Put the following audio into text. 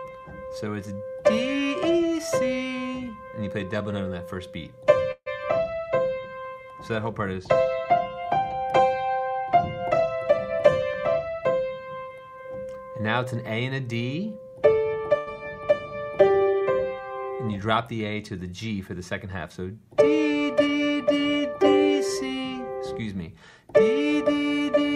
So it's and you play double note on that first beat. So that whole part is. And now it's an A and a D. And you drop the A to the G for the second half. So D, D, D, D, C. Excuse me. D, D, D,